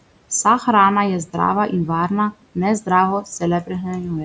Vsa hrana je zdrava in varna, nezdravo se le prehranjujemo.